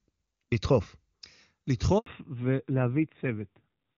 לדחוף. לדחוף ולהביא צוות. זאת